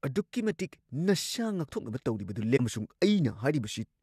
ꯑꯗꯨꯛꯀꯤ ꯃꯇꯤꯛ ꯅꯁꯥ ꯉꯥꯛꯊꯣꯛꯅꯕ ꯇꯧꯔꯤꯕꯗꯨ ꯑꯃꯁꯨꯡ ꯑꯩꯅ ꯍꯥꯏꯔꯤꯕꯁꯤ